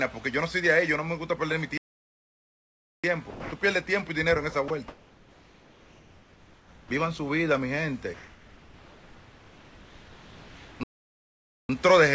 porque yo no soy de ahí, yo no me gusta perder mi tiempo. Tú pierdes tiempo y dinero en esa vuelta. Vivan su vida, mi gente. Un tro de